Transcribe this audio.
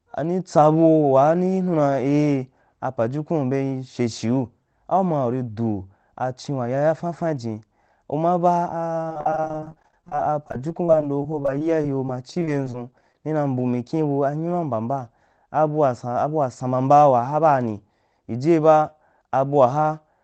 a ni tsabu waa no yibu dan eh a paju kun be sheshiu auna uridu a chin wa yafafan ijin umaba aaa pajukun bandou ko ba iyaye ma chi bendʒun u na mbumikyin bu anyunua mba mba, abua sam mba mba ba waha baani jijiye ba abua ha